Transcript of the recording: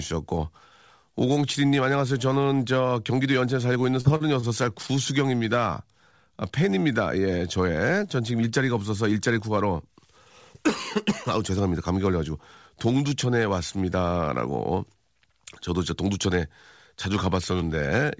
보내주셨고, 5072님, 안녕하세요. 저는 저 경기도 연천에 살고 있는 36살 구수경입니다. 아, 팬입니다. 예, 저의. 전 지금 일자리가 없어서 일자리 구하러. 아우, 죄송합니다. 감기 걸려가지고. 동두천에 왔습니다. 라고. 저도 저 동두천에 자주 가봤었는데,